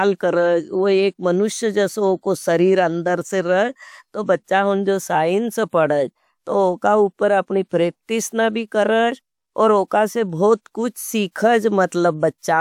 करज, ओका एक मनुष्य जसो ओको सरीर अंदर से रज। तो बच्चा होन जो साइंस पड़ज तो ओका उपर अपनी प्रेक्टिस न भी करज। और ओका से बहुत कुछ सीखज मतलब बच्चा